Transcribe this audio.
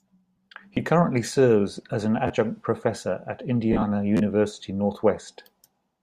He currently serves as an adjunct professor at Indiana University-Northwest.